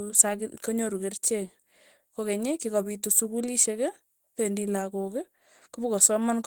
sak konyoru kerichek, kokeny, kikopitu sukulishek pendi lakok pikosoman